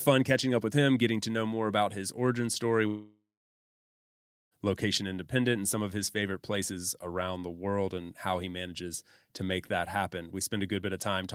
fun catching up with him, getting to know more about his origin story, location independent and some of his favorite places around the world and how he manages to make that happen. We spend a good bit of time